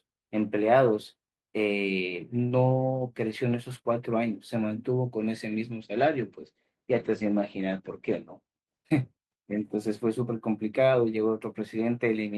empleados eh, no creció en esos cuatro años, se mantuvo con ese mismo salario, pues ya te has de imaginar por qué, ¿no? Entonces fue súper complicado, llegó otro presidente, eliminó